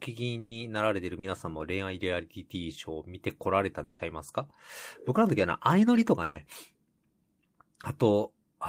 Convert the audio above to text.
聞きになられてる皆さんも恋愛リアリティショーを見てこられたゃいますか僕らの時はな、相乗りとかね、あと、あ